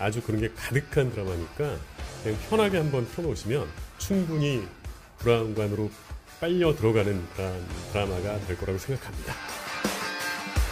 아주 그런 게 가득한 드라마니까, 그냥 편하게 한번 펴놓으시면 충분히 브라관으로 빨려 들어가는 드라마가 될 거라고 생각합니다.